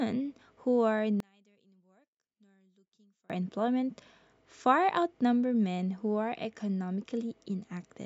woman who are neither in the work nor looking for employment far outnumber men who are economically inactive